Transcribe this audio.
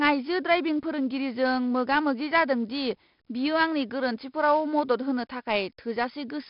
आइजो ड्राइभिं फोरोंगिरिजों मोगा मोगि जादों दि बियो आंनि गोरोन्थिफोराव मदद होनो थाखाय थोजासे गोसो